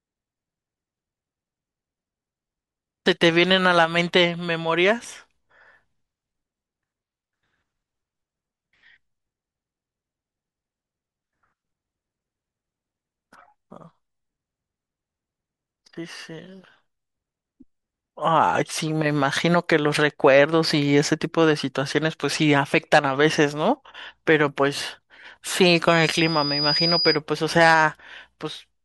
¿Se te vienen a la mente memorias? Ah, sí, sí. Ay, sí, me imagino que los recuerdos y ese tipo de situaciones, pues sí, afectan a veces, ¿no? Pero pues sí, con el clima, me imagino, pero pues, o sea, pues